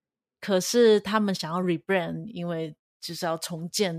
可是他们想要 rebrand，因为就是要重建